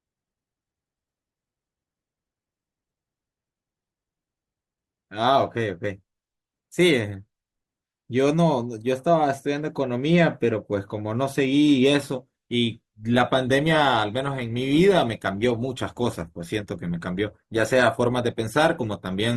Ah, ok, ok. Sí, eh, yo no, no- yo estaba estudiando economía, pero pues como no seguí eso, y la pandemia, al menos en mi vida, me cambió muchas cosas, pues siento que me cambió, ya sea formas de pensar, como también